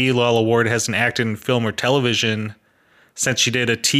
Lalla Ward hasn't acted in film or television since she did a TV